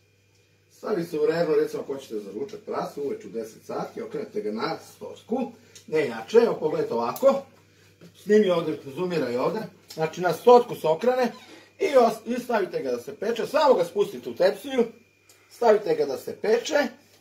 stavi se u redu, recimo ako ćete za ručak prasu, uveč u 10 sati, okrenete ga na stotku, ne jače, evo pogledajte ovako, snimi ovdje, zoomiraj ovdje, znači na stotku se okrene i, i stavite ga da se peče, samo ga spustite u tepsiju, Stavite ga da se peče